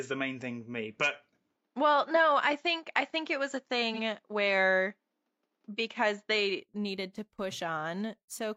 is the main thing for me, but. Well, no, I think I think it was a thing where because they needed to push on so